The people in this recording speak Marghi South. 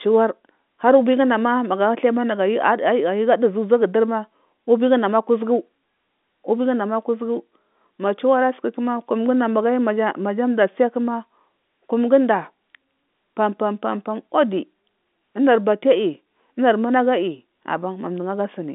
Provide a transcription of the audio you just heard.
Chiwar har ubigudama ayuga duzu uzaguduri ubigudama kuzugu ubiguda kuzugu ma chiwar sukuku kumgudama madu atsiya kuma kumguda pampam pampam wodi anu bali aiyi munagu aiyi na nduga asini